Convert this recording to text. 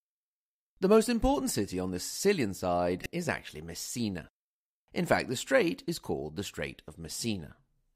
The most important city on the Sicilian side is actually Messina. In fact, the strait is called the Strait of Messina.